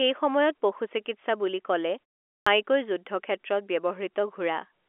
সেই সময়ত পশু চিকিৎসা বুলি কলে ঘাইকৈ যুদ্ধক্ষেত্ৰত ব্যবহৃত ঘোঁৰা